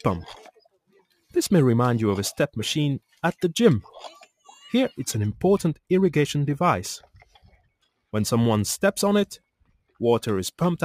pump. This may remind you of a step machine at the gym here it's an important irrigation device. When someone steps on it, water is pumped